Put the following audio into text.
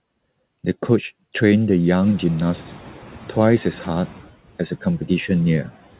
the coach trained the young gymnast twice as hard as the competition neared